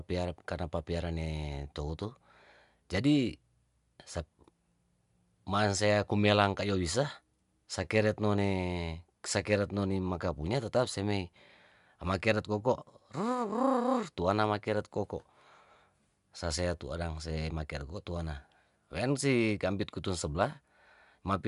papea karna papiara ne touto jadi sap maansea kumelang kayo wise sakeret no ne sakeret none makapunya tetap semei amakeret koko' ruerrrr ruerrrrr ruerrrr tuana makeret koko' sasea tu adangse makeret to tuana weanse kampit kutun seblah mapiara